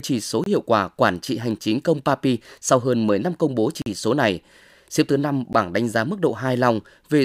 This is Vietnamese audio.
chỉ số hiệu quả quản trị hành chính công PAPI sau hơn 10 năm công bố chỉ số này. Xếp thứ 5 bảng đánh giá mức độ hài lòng về